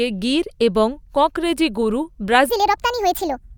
গির এবং কঁকরেজি গরু ব্রাজিলে রপ্তানি হয়েছিল।